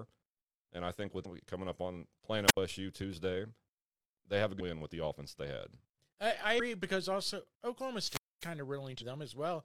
and I think with know, coming up on playing OSU Tuesday, they have a win with the offense they had. I, I agree because also Oklahoma of riddling them as well.